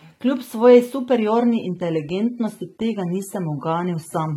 Kljub svoji superiorni inteligentnosti tega nisem uganil sam.